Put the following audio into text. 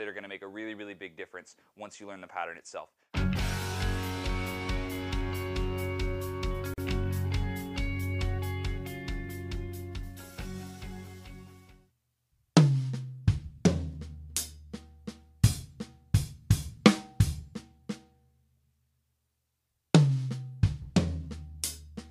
that are going to make a really, really big difference once you learn the pattern itself.